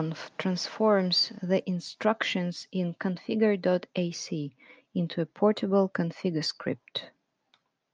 transforms the instructions in "configure dot ac" into a portable configure script.